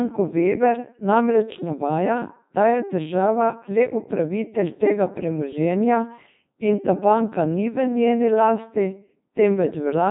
Janko Veber namreč navaja, da je država le upravitelj tega premoženja in da banka ni v njeni lasti, temveč v